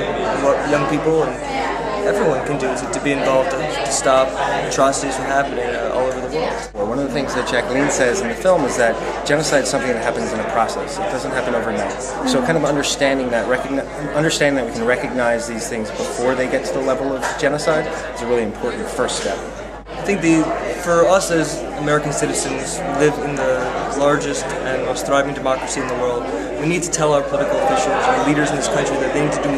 and what young people and everyone can do is to be involved to, to stop atrocities from happening uh, all over the world. Well, one of the things that Jacqueline says in the film is that genocide is something that happens in a process. It doesn't happen overnight. So kind of understanding that, understanding that we can recognize these things before they get to the level of genocide is a really important first step. I think the for us as American citizens who live in the largest and most thriving democracy in the world, we need to tell our political officials, our leaders in this country, that they need to do